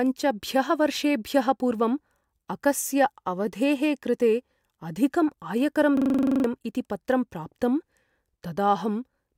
पञ्चभ्यः वर्षेभ्यः पूर्वम् अकस्य अवधेः कृते अधिकम् आयकरं इति पत्रं प्राप्तम्, तदाहं